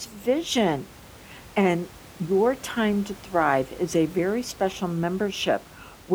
vision. And your time to thrive is a very special membership